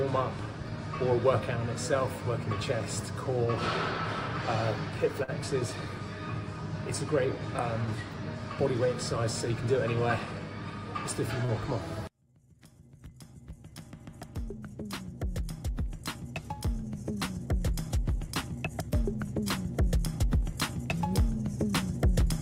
warm up or workout in itself, working the chest, core, uh, hip flexes. It's a great um, body weight exercise, so you can do it anywhere. Let's do a few more, come on.